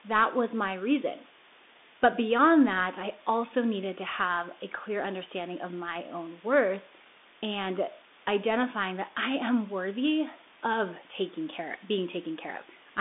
That was my reason. But beyond that, I also needed to have a clear understanding of my own worth and identifying that I am worthy of taking care of, being taken care of. I